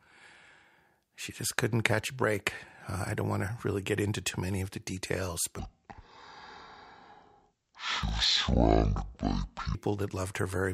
She just couldn't catch a break. Uh, I don't want to really get into too many of the details, but she was surrounded by people that loved her very